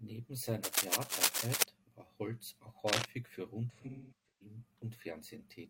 Neben seiner Theaterarbeit war Holtz auch häufig für Rundfunk, Film und Fernsehen